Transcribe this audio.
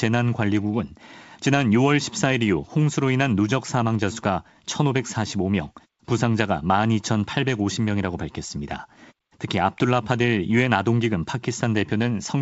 국가재난관리국은 지난 6월 14일 이후 홍수로 인한 누적 사망자 수가 1,545명, 부상자가 12,850명이라고 밝혔습니다. 특히 압둘라 파델 유엔 아동기금 파키스탄 대표는